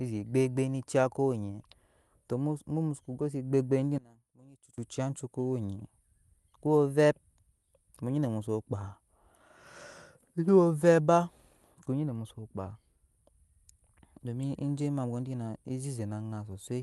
ezhit gbei agbei ne ciya ko we ŋae to mu zuku go se gbei agbei di na mu nyi cucu ciya cu kowe onye kuwo ovep na mu nyi ende mu so kpa kusi w vep ba ko nyi ede muso kpa domi eje abwo dina ezeze ana sosai